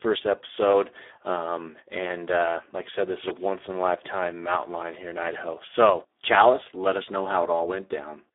first episode. Um, and uh, like I said, this is a once in a lifetime mountain lion here in Idaho. So Challis, let us know how it all went down.